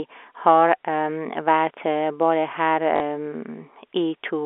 har vært bare her i to